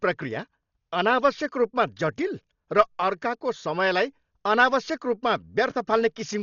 प्रक्रिया अनावश्यक रूपमा जटिल र अर्काको समयलाई अनावश्यक रूपमा व्यर्थ फाल्ने किसिमको